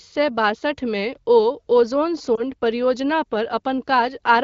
सए बासठ मे ओ ओज़ोनसोंड परियोजना पर अपन काज